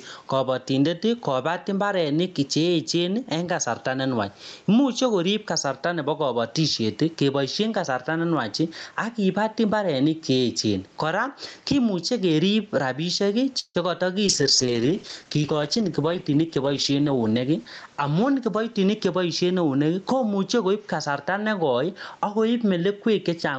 kabotindet Kobat mbarenik cheecheni en kasarta nenwach imuche korib kasarta nepo kabotisheti keboishen kasarta nenwach akibat mbarenik cheechen kora kimuche kerib rapishek chekoto kiserseri kikochin kiboitinik cheboishen euneki amun kiboitinik cheboishen euneki komuche koip kasarta nekoi akoip melekwek chechang